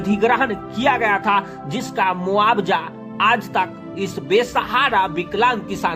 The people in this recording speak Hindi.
अधिग्रहण किया गया था जिसका मुआवजा आज तक इस बेसहारा विकलांग किसान